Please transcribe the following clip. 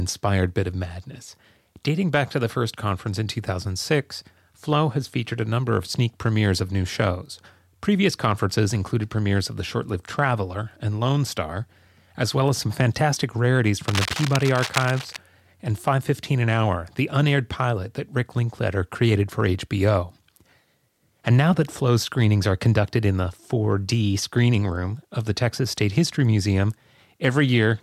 inspired bit of madness. Dating back to the first conference in 2006, Flow has featured a number of sneak premieres of new shows. Previous conferences included premieres of The Short Lived Traveler and Lone Star, as well as some fantastic rarities from the Peabody Archives and 515 an hour, the unaired pilot that Rick Linklater created for HBO. And now that Flow's screenings are conducted in the 4D screening room of the Texas State History Museum, Every year,